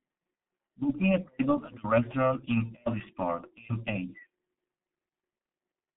Book me a table at a restaurant in Ellisport, MH.